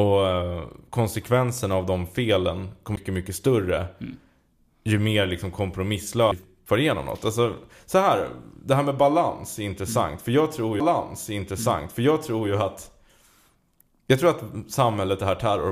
Och eh, konsekvenserna av de felen kommer mycket, mycket större. Mm. Ju mer liksom kompromisslöst vi får igenom något. Alltså, så här, det här med balans är intressant. Mm. För jag tror ju att jag tror att samhället är